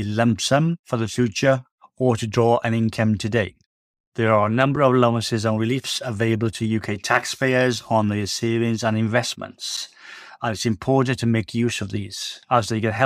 lump sum for the future or to draw an income today. There are a number of allowances and reliefs available to UK taxpayers on their savings and investments, and it's important to make use of these as they can